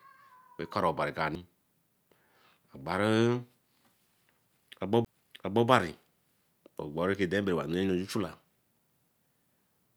ekara obariwa nenu. Obarun obobari obannrun ka banenu echula